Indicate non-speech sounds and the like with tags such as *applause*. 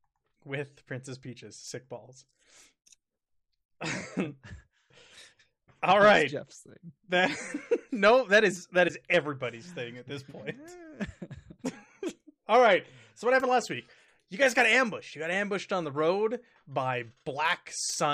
With Princess Peaches, sick balls. *laughs* *laughs* All right, Jeff's thing. *laughs* That no, that is that is everybody's thing at this *laughs* point. *laughs* All right. So what happened last week? You guys got ambushed. You got ambushed on the road by Black Sun